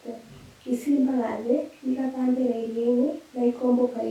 ICiimbaga thĩ, igathambĩra iria-inĩ, na ikombũka